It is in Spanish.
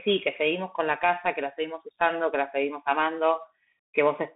sí, que seguimos con la casa, que la seguimos usando, que la seguimos amando, que vos